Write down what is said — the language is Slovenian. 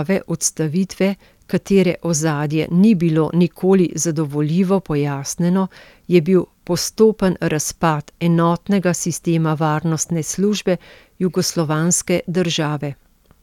odstavitve, katere ozadje ni bilo nikoli zadovoljivo pojasnjeno, je bil postopen razpad enotnega sistema varnostne službe jugoslovanske države.